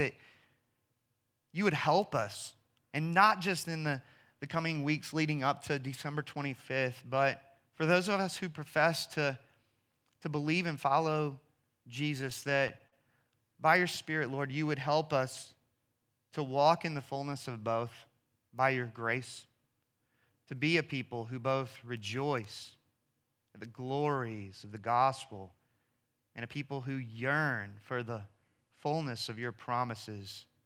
that you would help us, and not just in the, the coming weeks leading up to December 25th, but for those of us who profess to, to believe and follow Jesus, that by your Spirit, Lord, you would help us to walk in the fullness of both by your grace, to be a people who both rejoice at the glories of the gospel and a people who yearn for the fullness of your promises